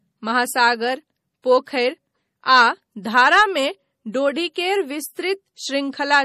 महासागर, पोखरि आ धारा मे डोङीकेर विस्तृत शृंखला